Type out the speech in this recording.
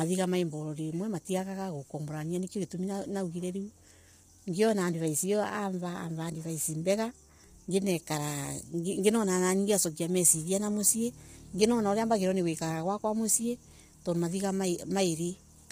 mathiga mai mbololi imwe matingiaga gokomolania riu ngiona advise io avo ni advise mbega nginona ananie nginacokia mesiria mucii vuria vatie gwikara mucii tondu mothiga mairi